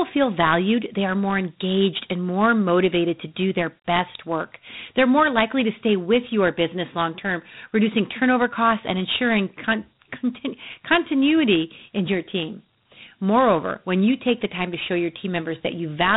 feel valued, they are more engaged and more motivated to do their best work. They're more likely to stay with your business long term, reducing turnover costs and ensuring con- continu- continuity in your team. Moreover, when you take the time to show your team members that you value